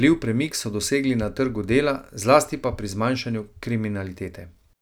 Merljiv premik so dosegli na trgu dela, zlasti pa pri zmanjšanju kriminalitete.